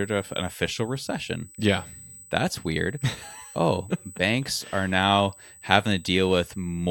a, an official recession. Yeah, that's weird. oh, banks are now having to deal with more